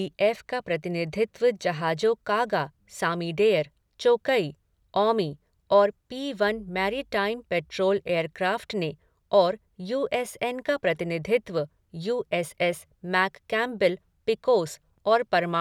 F का प्रतिनिधित्व जहाजों कागा, सामीडेयर, चोकई, औमी और P one maritime patrol aircraft ने और यू एस एन का प्रतिनिधित्व USS McCampbell, Pecos और परमाणु